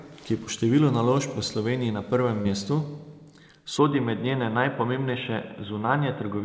ki je po številu naložb v Sloveniji na prvem mestu, sodi med njene najpomembnejše zunanjetrgovinske